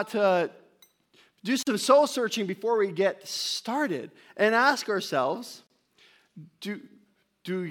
to do some soul searching before we get started and ask ourselves do, do